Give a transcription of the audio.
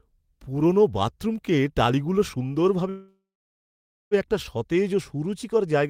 পুরনো বাথরুমকে টালিগুলো সুন্দরভাবে একটা সতেজ ও সুরুচিকর জায়গায়